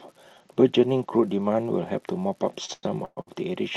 burgeoning crude demand will help to mop up some of the additional